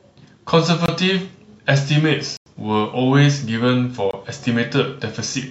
conservative estimates were always given for estimated deficit